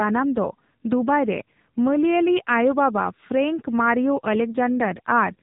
ᱡᱟᱱᱟᱢ ᱫᱚ ᱫᱩᱵᱟᱭ ᱨᱮ ᱢᱚᱞᱭᱟᱞᱤ ᱟᱭᱳ ᱵᱟᱵᱟ ᱯᱷᱨᱮᱱᱠ ᱢᱟᱨᱤᱭᱚ ᱚᱞᱮᱠᱡᱮᱱᱰᱚᱨ ᱟᱨ